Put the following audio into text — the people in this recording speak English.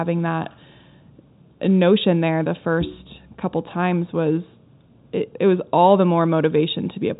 having that notion there the first couple times was it, it was all the more motivation to be able